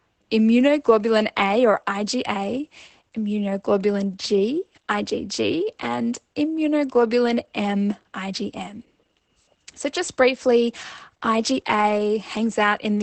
immunoglobulin A or IgA, immunoglobulin G, IgG, and immunoglobulin M, IgM. So, just briefly, IgA hangs out in